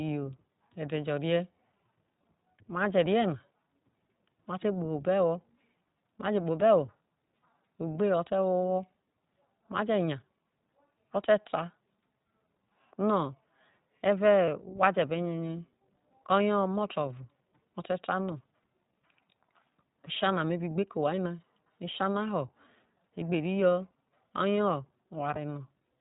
iyo ede jo rie ede jo je rie na ma te kpo obo ewho ogbe koyeho eve wha be ro nya ere omo teovo o te ta no osia na me bi gbe ke owha na koye ho igberiyo